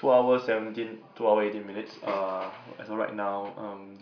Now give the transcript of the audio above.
two hour seventeen two hour eighteen minutes(uh) as of right now um